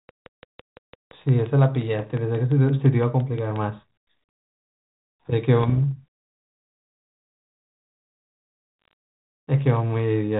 Sí, esa la pillaste, pensé que se te, se te iba a complicar más. Es que va, es que va muy, ya-